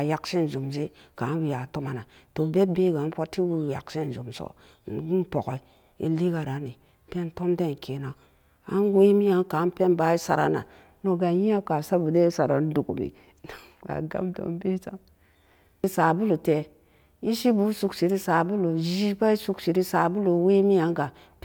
yak sen jum je kan we a tommenan toh beb be ga a fat-ti woo yek sen woo jum so an wee puki leeka ran nee pen tom deen kenan an wee mi'an kana peen ban e sat ran nan non gga e ye'anee kaa st bo den e sat-ran dukummée hmm e wa gam don be sam, e waa sabolo tee isi bu e sokse ree sabolo jee pat e sokse e sabolo wee mi'an ga